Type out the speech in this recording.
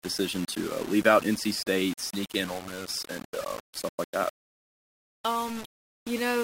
decision to uh, leave out NC State, sneak in Ole Miss, and um, stuff like that? Um, you know,